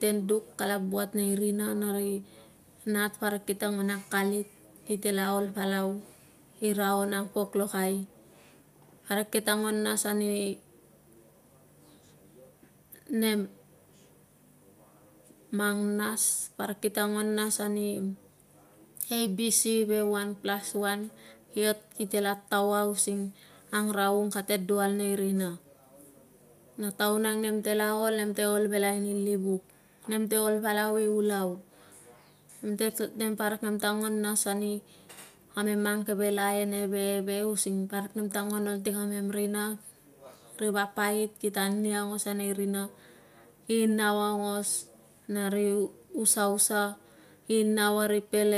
duk kal buat nei rina na ri nat parik kite nguan akalit kite la ol pala ki raun angpok lo kai parik kite nguan nas ni nem mang nas parik kite nguan nas ni nem abc ve 1 + 1 kite la taua using angraung kateladual nei rina na taun ang nem te la ol nem te ol ve livuk nem te ol palaui ulau parik nem ta nguan nas an ni kamen mang keve laen eve na eve using parik namen ta nguan igge si kamen rina rivap pait kita anini aungos na nei rina ki nau aungos na ri usausa ki nau ari pelet